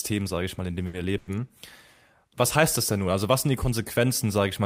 System, sage ich mal, in dem wir leben. Was heißt das denn nun? Also, was sind die Konsequenzen, sage ich mal,